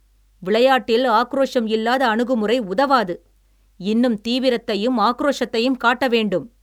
விளையாட்டில் ஆக்ரோஷம் இல்லாத அணுகுமுறை உதவாது. இன்னும் தீவிரதையும், ஆக்ரோஷத்தையும் காட்ட வேண்டும்